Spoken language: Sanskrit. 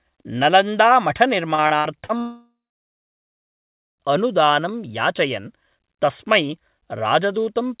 नलन्दामठनिर्माणार्थं अनुदानम् याचयन्, तस्मै राजदूतं